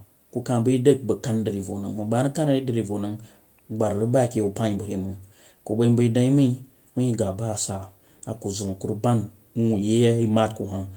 nkah bai dang bang dai vau mang ba bang ma rig ma jeh vau nau gbari rig keh yau banfha bang re mang ku bai nbai dau yeh mai wuh qa bah ba sah, a kam zam a ku rig ban wuu yeh keh a